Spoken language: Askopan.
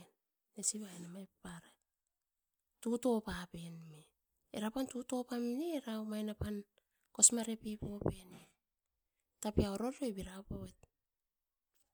Nesivai namai parait. Tuto papen me, era apan tuto pam ne era omain apan kos mare pipo net. Tap orori oi bira poit,